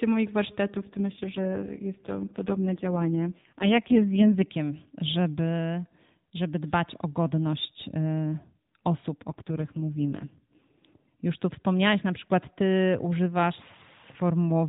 moich warsztatów, to myślę, że jest to podobne działanie. A jak jest z językiem, żeby, żeby dbać o godność e, osób, o których mówimy? Już tu wspomniałaś, na przykład ty używasz sformułowania